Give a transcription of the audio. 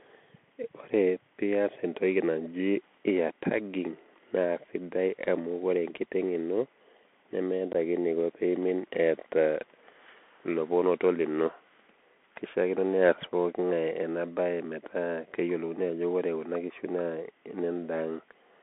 ore pee ias entoki naji ear taggingvnaa sidai amu ore enkiteng ino nemeeta ake eniko pee eimin eeta iloponoto lino. kishaakino neas pookngae ena bae metaa keyiolouni ajo ore kuna kishu naa ine daang'.nemetii